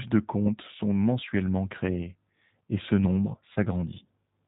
de comptes sont mensuellement créés, et ce nombre s'agrandit.